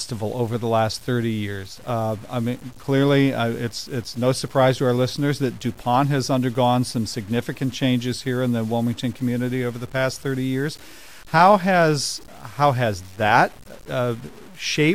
festival over the last 30 years. Uh, I mean, clearly, uh, it's it's no surprise to our listeners that DuPont has undergone some significant changes here in the Wilmington community over the past 30 years. How has how has that uh, shaped?